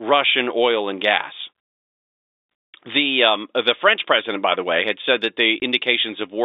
Russian oil and gas. The um, the French president, by the way, had said that the indications of war